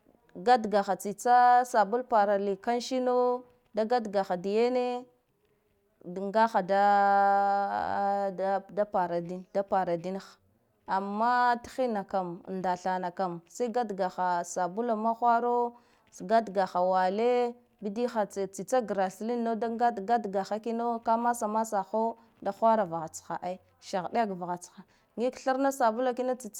gatgaha tsitsa sabul para li kamshi no da gatgaho da yane, ngada da para din da para din, amma thinna kam ndatha na kam sai gatgaha sabula mahwara gatgaha wahale bidi ha tsitsa grasilina da gat gatgaho kino ka masa masa ho da hwara vaha tsha ai, shahdeh vaha tsha ngig thrna sabula kino tsitsan